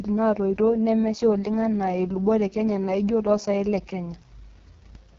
naatoito nemesha oleng enaa ilubot e kenya naaijio oloosaen Le kenya.